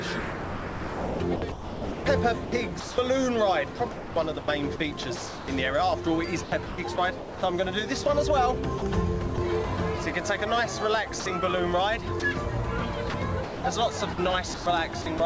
mission. Peppa Pig's balloon ride, probably one of the main features in the area. After all, it is Peppa Pig's ride, so I'm going to do this one as well. So you can take a nice relaxing balloon ride. There's lots of nice and relaxing